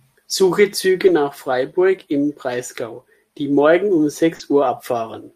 Suche Züge nach Freiburg im Breisgau, die morgen um sechs Uhr abfahren.